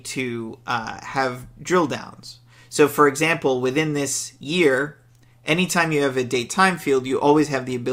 to uh, have drill downs. So, for example, within this year, anytime you have a date time field, you always have the